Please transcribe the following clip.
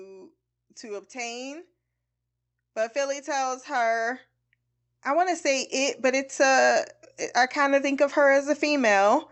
to obtain. But Philly tells her, I want to say it, but it's a, I kind of think of her as a female